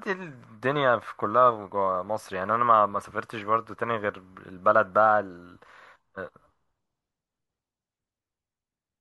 دي الدنيا في كلها جوا مصر يعني انا ما ما سافرتش برضو تاني غير البلد بقى ال-